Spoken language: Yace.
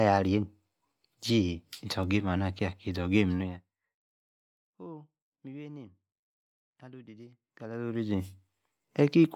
ekpaya-ri-neem, jii-izoro ga, mme, anah kiahi, ki-izor-oga, nnu-iyaa, iwi-enemme, alo-odi-de kala-atora-orizi, ekie-kuu